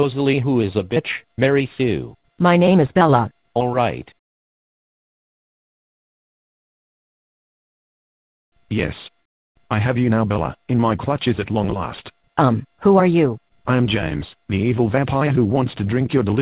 Rosalie who is a bitch, Mary Sue. My name is Bella. Alright. Yes. I have you now Bella, in my clutches at long last. Um, who are you? I am James, the evil vampire who wants to drink your delicious